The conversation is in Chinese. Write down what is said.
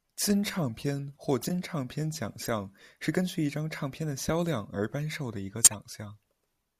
金唱片或金唱片奖项是根据一张唱片的销量而颁授的一个奖项。